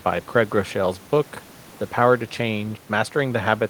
by Craig Groeschel's book, The Power to Change Mastering the Habits